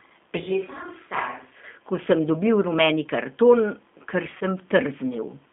Že sam start, ko sem dobil rumeni karton, ker sem trznil.